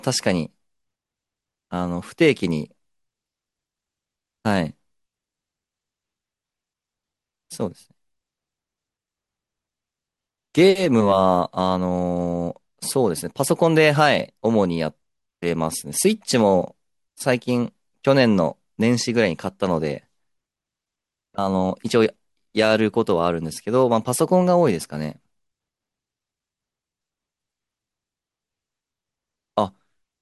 確かに、あの、不定期に、はい、そうですね。ゲームは、あのーそうですね、パソコンで、はい、主にやってますね。スイッチも最近、去年の年始ぐらいに買ったので、あの、一応ややることはあるんですけど、まあパソコンが多いですかね。あ